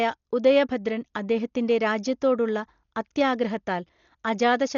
ഉദയഭദ്രൻ അദ്ദേഹത്തിൻറെ രാജ്യത്തോടുള്ള അത്യാഗ്രഹത്താൽ അജാതശത്രുവിനെ